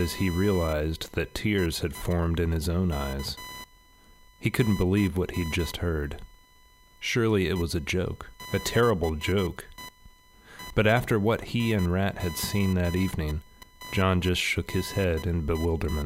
as he realized that tears had formed in his own eyes. He couldn't believe what he'd just heard. Surely it was a joke, a terrible joke. But after what he and Rat had seen that evening, John just shook his head in bewilderment.